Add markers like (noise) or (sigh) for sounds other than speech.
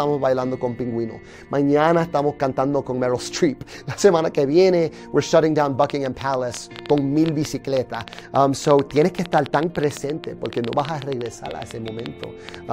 estamos bailando con Pingüino. Mañana estamos cantando con Meryl Streep. (laughs) La semana que viene, we're shutting down Buckingham Palace con mil bicicletas. Um, so tienes que estar tan presente porque no vas a regresar a ese momento.